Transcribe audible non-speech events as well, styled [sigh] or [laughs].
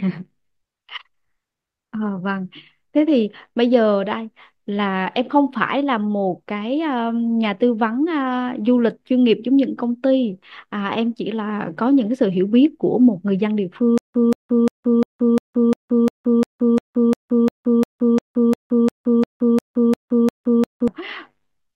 Ờ, vâng. Thế thì bây giờ đây là em không phải là một cái ờ, nhà tư vấn ờ, du lịch chuyên nghiệp giống những công ty. À, em chỉ là có những cái sự hiểu biết của một người dân địa phương [laughs]